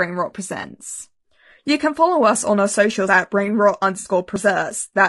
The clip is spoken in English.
Brain Rot Presents. You can follow us on our socials at Brain Rot underscore presents.